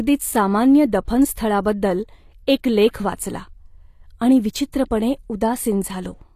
अगदीच सामान्य दफनस्थळाबद्दल एक लेख वाचला आणि विचित्र पणे उदासीन झालो.